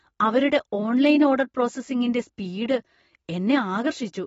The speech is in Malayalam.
അവരുടെ ഓൺലൈൻ ഓർഡർ പ്രോസസ്സിംഗിന്‍റെ സ്പീഡ് എന്നെ ആകർഷിച്ചു.